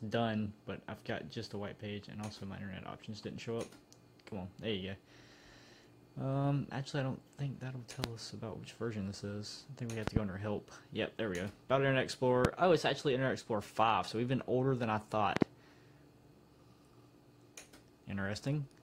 done, but I've got just a white page, and also my internet options didn't show up. Come on, there you go. Um, actually, I don't think that'll tell us about which version this is. I think we have to go under help. Yep, there we go. About Internet Explorer. Oh, it's actually Internet Explorer 5, so even older than I thought. Interesting.